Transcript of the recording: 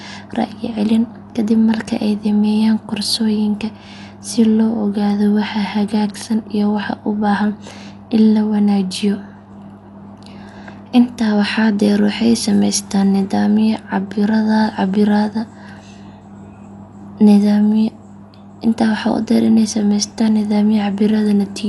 ra'yi celin kadib marka ay dhameeyaan koorsooyinka si loo ogaado waxa hagaagsan iyo waxa u baahan in la wanaajiyo. Intaa waxaa dheer waxay samaystaan nidaamyo cabbiraada natiijada